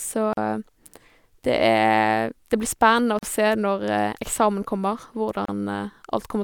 Så det er det blir spennende å se når eksamen kommer, hvordan alt kommer